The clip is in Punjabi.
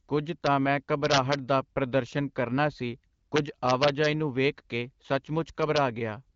ਕੁਝ ਤਾਂ ਮੈਂ ਘਬਰਾਹਟ ਦਾ ਪ੍ਰਦਰਸ਼ਨ ਕਰਨਾ ਸੀ, ਕੁਝ ਆਵਾਜਾਈ ਨੂੰ ਵੇਖ ਕੇ ਸਚਮੁਚ ਘਬਰਾ ਗਿਆ.